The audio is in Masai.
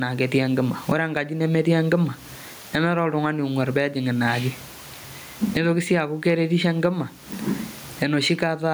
naa ketii enkima ore enkaji nemetii enkima nemeetai oltung'ani ong'uar peejing inaaji neitoki sii aku keretisho enkima enoshi kata